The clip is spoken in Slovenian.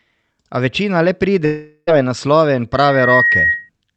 A večina le pride prave naslove in v prave roke.